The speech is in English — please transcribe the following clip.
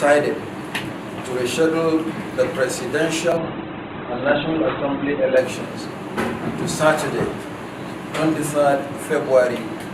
decided to reschedule the presidential and National Assembly elections to Saturday, 23rd February